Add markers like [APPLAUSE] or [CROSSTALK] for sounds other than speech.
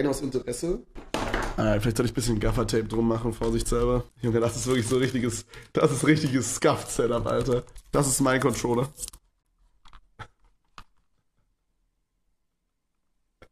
aus Interesse. Alright, äh, vielleicht sollte ich ein bisschen Gaffer-Tape drum machen, vorsichtshalber. Junge, das ist wirklich so richtiges, das ist richtiges Scuffed-Setup, Alter. Das ist mein Controller. [LAUGHS]